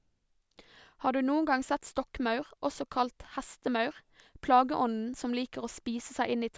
Har du noen gang sett stokkmaur, også kalt hestemaur, plageånden som liker å spise seg inn i